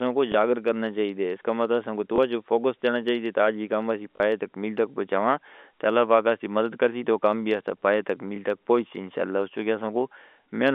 پسوں کو جاغر کرنا چاہیے، اس کا مطلب ہے توجہ فوکس دینا چاہیے تاکہ کام اس پاے تکمیل تک پچاماں۔ تالا باقی ہمیں مدد کرسی تو کام بھی ایسا پاے تکمیل تک پچاماں انشاءاللہ۔ اس کے ساتھ محنت